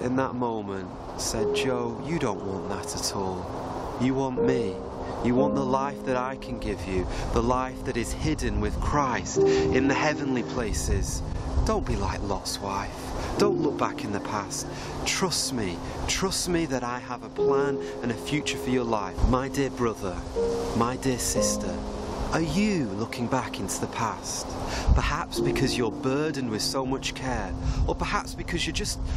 in that moment, said, Joe, you don't want that at all. You want me. You want the life that I can give you, the life that is hidden with Christ in the heavenly places. Don't be like Lot's wife. Don't look back in the past. Trust me. Trust me that I have a plan and a future for your life. My dear brother, my dear sister, are you looking back into the past? Perhaps because you're burdened with so much care, or perhaps because you're just